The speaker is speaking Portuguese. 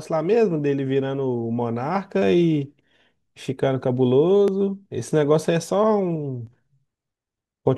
lá mesmo, dele virando o monarca e ficando cabuloso. Esse negócio aí é só uma